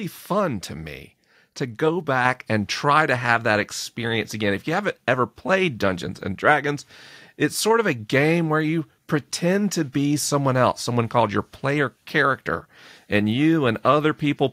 fun to me to go back and try to have that experience again. If you haven't ever played Dungeons and Dragons, it's sort of a game where you pretend to be someone else, someone called your player character, and you and other people